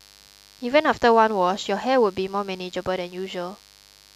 even after one wash your hair would be more manageable than usual